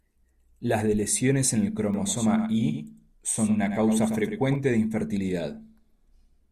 Las deleciones en el cromosoma Y son una causa frecuente de infertilidad.